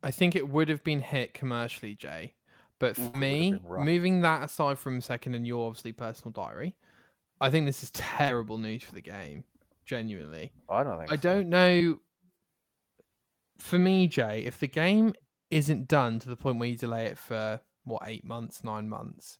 I think it would have been hit commercially, Jay. But for Ooh, me, right. moving that aside from second and your obviously personal diary, I think this is terrible news for the game. Genuinely, I don't. I so. don't know. For me, Jay, if the game isn't done to the point where you delay it for what eight months, nine months.